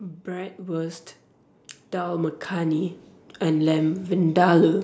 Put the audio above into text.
Bratwurst Dal Makhani and Lamb Vindaloo